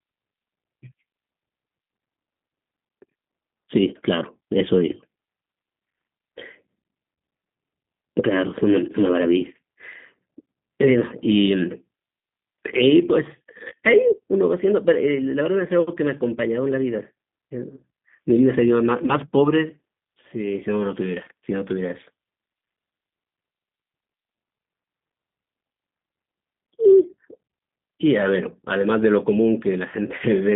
Sí, claro, eso digo. Claro, es una, una maravilla. Y Bueno, y, y pues ahí uno va haciendo, pero eh, la verdad es algo que me ha acompañado en la vida. Eh, Mi vida sería más, más pobre si, si no lo tuviera, si no tuviera eso. Y, y a ver, además de lo común que la gente ve